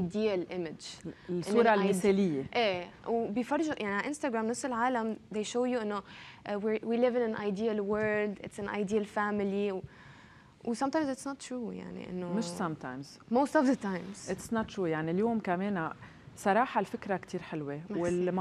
هالايديال ايمج الصوره المثاليه ايه وبيفرجوا يعني انستغرام نص العالم they show you انه uh, we live in an ideal world it's an ideal family و, و sometimes it's not true يعني انه مش sometimes most of the times it's not true يعني اليوم كمان صراحة الفكرة كتير حلوة والموضوع